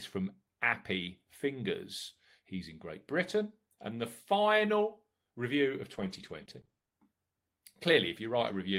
from Appy Fingers. He's in Great Britain. And the final review of 2020 Clearly, if you write a review